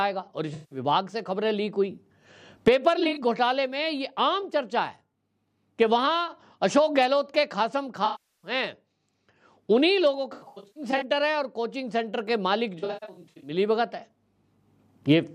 बताएगा और इसलिए विभाग से खबरें लीक हुई पेपर लीक घोटाले में ये आम चर्चा है कि वहां अशोक गहलोत के खासम हैं उन्हीं लोगों का कोचिंग सेंटर है और कोचिंग सेंटर के मालिक जो है उनकी भगत है ये